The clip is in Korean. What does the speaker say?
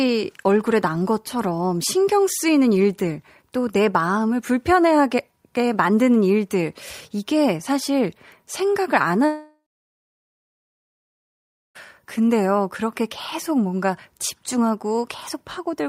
얼굴에 난 것처럼 신경 쓰이는 일들, 또 내 마음을 불편해하게 만드는 일들, 이게 사실 생각을 안 근데요, 그렇게 계속 뭔가 집중하고 계속 파고들고